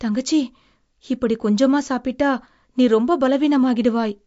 தங்கச்சி, இப்படி கொஞ்சமா சாப்பிட்டா, நீ ரொம்ப பலவீனமாகிடுவாய்.